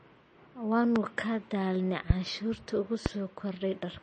Waanu ka daalnay cashuurta ku soo korodhay dharka.